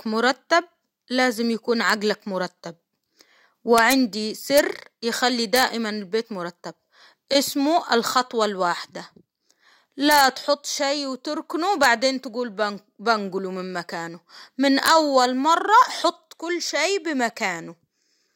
مرتب لازم يكون عجلك مرتب، وعندي سر يخلي دائما البيت مرتب، إسمه الخطوة الواحدة، لا تحط شيء وتركنه بعدين تقول بنق -بنقله من مكانه، من أول مرة حط كل شيء مكانه،